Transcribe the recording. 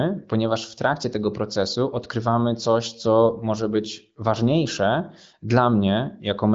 ponieważ w trakcie tego procesu odkrywamy coś, co może być ważniejsze dla mnie jako